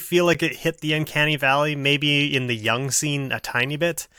feel like it hit the uncanny valley. Maybe in the young scene a tiny bit,